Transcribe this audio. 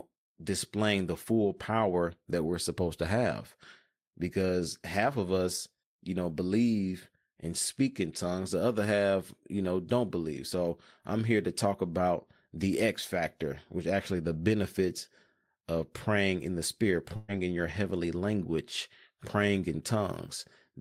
displaying the full power that we're supposed to have? Because half of us, you know, believe and speak in tongues. The other half, you know, don't believe. So I'm here to talk about the X factor, which actually the benefits of praying in the spirit, praying in your heavenly language, praying in tongues.